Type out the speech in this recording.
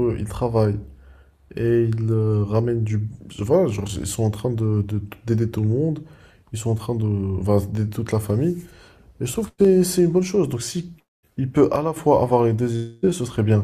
ils travaillent et ils euh, ramènent du. je- Voilà, genre, ils sont en train de, de- d'aider tout le monde, ils sont en train de. Enfin, d'aider toute la famille. Et je trouve que c'est c'est une bonne chose. Donc si il peut à la fois avoir les deux idées, ce serait bien.